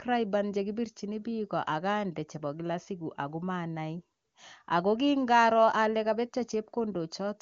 chekibirchin bik akande chebo kilasiku amaanai. Kokingaro ale kabetyo chepkondochoto,